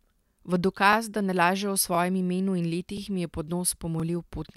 V dokaz, da ne laže o svojem imenu in letih, mi je pod nos pomolil potni